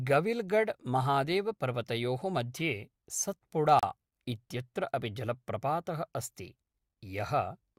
गविलगढ़महादेवपर्वतयोः मध्ये सत्पुड़ा इत्यत्र अपि जलप्रपातः अस्ति, यः